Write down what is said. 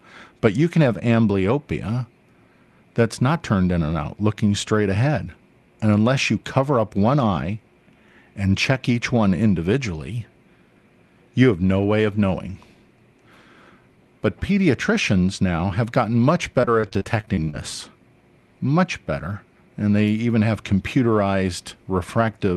But you can have amblyopia that's not turned in and out, looking straight ahead. And unless you cover up one eye and check each one individually, you have no way of knowing. But pediatricians now have gotten much better at detecting this, much better. And they even have computerized refractive